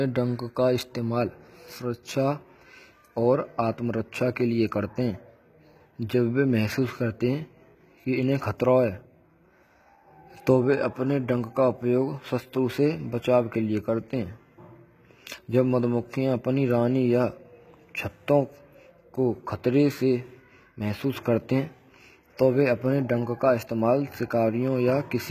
dank ka istemal suraksha aur aatmaraksha ke lie karate hain. Jab ve mahasus karate hain. Ki unhen khataro hai to vaah apane dhaank ka upaay satru se bachaav ke lie karate hain. Jab madhumakkhiyaan apane rani yah chatto ko khatare se mahasus karate hain. To ve apane daank ka istamaal sikariyo ya kisee